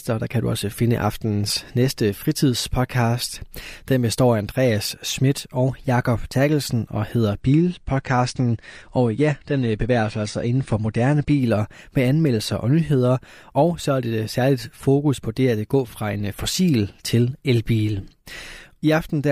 der kan du også finde aftenens næste fritidspodcast. Den består Andreas Schmidt og Jakob Takkelsen og hedder Bilpodcasten. Og ja, den øh, bevæger sig altså inden for moderne biler med anmeldelser og nyheder. Og så er det særligt fokus på det at gå fra en fossil til elbil. I aften der